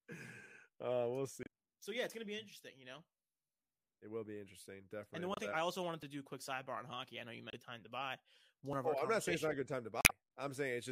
Uh, we'll see, So yeah, it's gonna be interesting. You know, it will be interesting, definitely. And the one thing that. I also wanted to do quick sidebar on hockey. I know you mentioned good time to buy. One of oh, our I'm not saying it's not a good time to buy. I'm saying it's